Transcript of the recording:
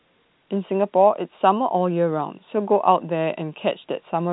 in Singapore it's summer all year round so go out there and catch that summer